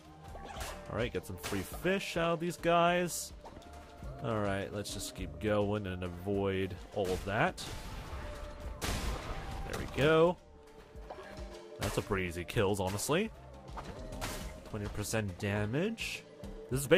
Alright, get some free fish out of these guys. Alright, let's just keep going and avoid all of that. There we go. That's a pretty easy kills, honestly. 20% damage. This is